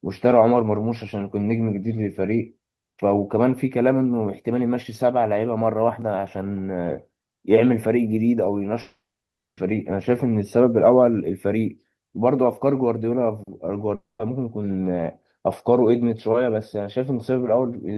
واشترى عمر مرموش عشان يكون نجم جديد للفريق ف- وكمان في كلام إنه احتمال يمشي سبع لعيبة مرة واحدة عشان آه، يعمل فريق جديد أو ينشط الفريق أنا شايف إن السبب الأول الفريق برضه افكار جوارديولا جوارديولا ممكن يكون آه، افكاره ادمت شويه بس انا شايف المسبب الاول